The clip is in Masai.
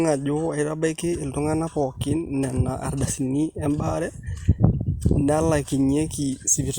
ajo aitabaiki iltung'anak pooki nena ardasini ebaare naalakinyieki sipitali